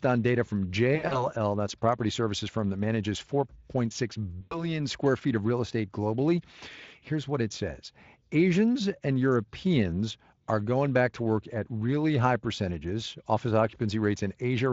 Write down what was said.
on data from JLL, that's a property services firm that manages 4.6 billion square feet of real estate globally. Here's what it says Asians and Europeans are going back to work at really high percentages. Office occupancy rates in Asia